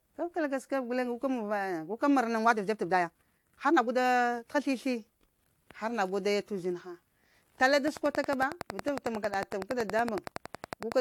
kabkəla ka səkweb guleŋ gaka mon vaya, guka mor wafər dzeb mede ti bdaya har na gu da t'ha slisli har na gu da ya t'uzinha tala da səkwata ka ba vita tamka tanaka dadamuŋ guka